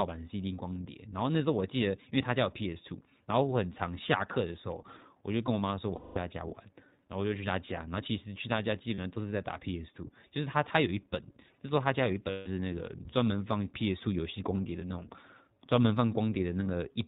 版 CD 光碟。然后那时候我记得，因为他家有 PS Two，然后我很常下课的时候，我就跟我妈说我他家玩，然后我就去他家，然后其实去他家基上都是在打 PS Two，就是他他有一本，那时候他家有一本是那个专门放 PS Two 游戏光碟的那种，专门放光碟的那个一